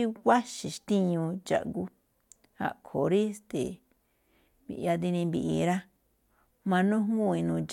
wáxe̱ xtíñuu dxáꞌgú a̱ꞌkhue̱n rí este̱e̱ꞌ mbi̱ꞌyáá dí ni mbiꞌi rá. Ma̱nújngúu̱n inuu